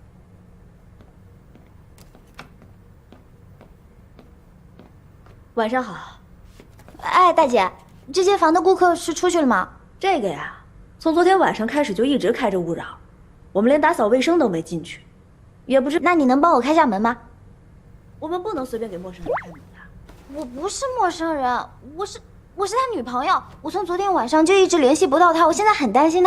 晚上好，哎，大姐，这间房的顾客是出去了吗？这个呀，从昨天晚上开始就一直开着勿扰，我们连打扫卫生都没进去，也不知那你能帮我开下门吗？我们不能随便给陌生人开门的。我不是陌生人，我是我是他女朋友。我从昨天晚上就一直联系不到他，我现在很担心